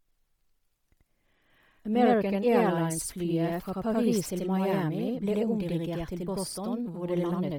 American Airlines-flyet fra Paris til Miami ble omdirigert til Boston hvor det landet